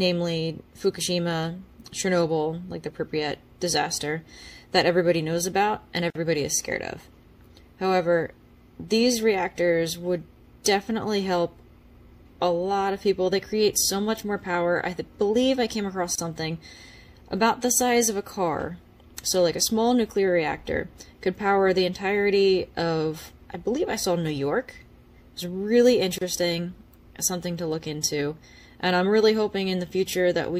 namely Fukushima, Chernobyl, like the Pripyat disaster, that everybody knows about and everybody is scared of. However, these reactors would definitely help a lot of people. They create so much more power. I th- believe I came across something about the size of a car. So, like a small nuclear reactor could power the entirety of, I believe I saw New York. It was really interesting, something to look into. And I'm really hoping in the future that we